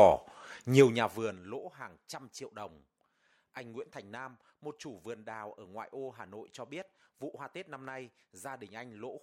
bỏ. Nhiều nhà vườn lỗ hàng trăm triệu đồng. Anh Nguyễn Thành Nam, một chủ vườn đào ở ngoại ô Hà Nội cho biết, vụ hoa Tết năm nay gia đình anh lỗ